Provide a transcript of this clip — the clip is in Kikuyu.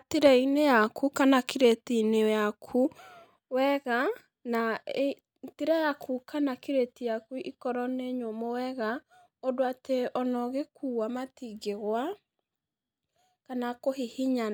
tirĩ-inĩ yaku, kana kirĩti-inĩ yaku wega na ĩ tirĩ yaku kana kirĩti yaku ĩkorwo nĩ nene wega undũ atĩ ona ũngĩkua matingĩgũa, kana kũhihinyana,